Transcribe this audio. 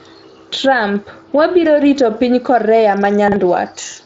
Trump: wabiro rito piny Korea ma nyandwat